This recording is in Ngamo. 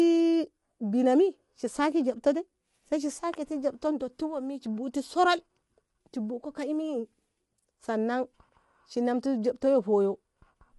goshi bina mi ki sake jabto de saiki saketi jamto dadti weimi ki buti saral shi buto ka'imi sannan shi nemti shi jamtino foyu